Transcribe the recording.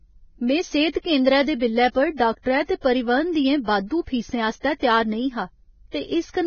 में सेह्त केंदरै दे बिल्लै पर डाक्टरै ते परिवहन दियें बाद्धू फीसें आस्तै त्यार नेईं हा ते इस